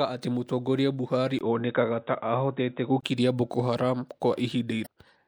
atĩ mũtongoria Buhari onekaga ta ahotete gũkiria Boko Haram kwa ihinda